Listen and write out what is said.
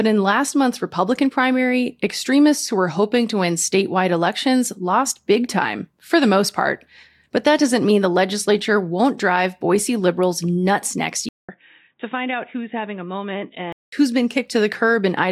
in last month's Republican primary, extremists who were hoping to win statewide elections lost big time, for the most part. But that doesn't mean the legislature won't drive Boise liberals nuts next year. To find out who's having a moment and who's been kicked to the curb in